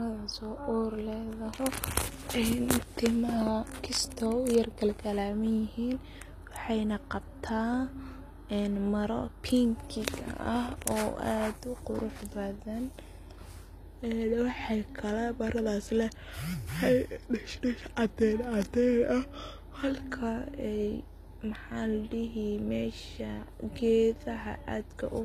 Mamadas oo uur leh kisto timaha u yar galamanyihin, waxayna qabta maraa pinkiga ah oo aad u qurux badan waxayna kalo maradhas ledahay daash daash cabin ah halka mesha maxa ladihi gedaha aadka u